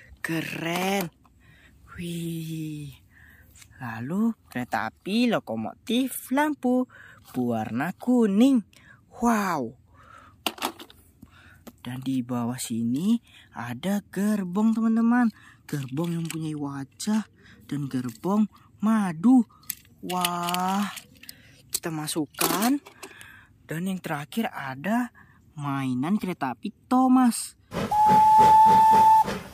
keren. Wih. Lalu kereta api, lokomotif, lampu berwarna kuning. Wow. Dan di bawah sini ada gerbong teman-teman. Gerbong yang punya wajah dan gerbong madu. Wah. Kita masukkan. Dan yang terakhir ada mainan kereta api Thomas.